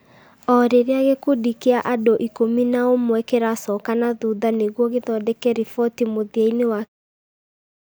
o rĩrĩa gĩkundi kĩa andũ ikũmi na ũmwe kĩracoka na thutha nĩguo gĩthondeka riboti mũthia-inĩ wa kiumia gĩkĩ